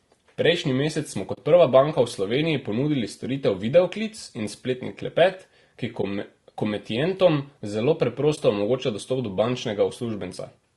Prejšnji mesec smo kot prva banka v Sloveniji ponudili storitev videoklic in spletni klepet, ki komitentom zelo preprosto omogočata dostop do bančnega uslužbenca.